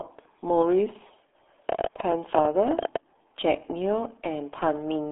Maurice Pennefather Jack Neo and Phan Ming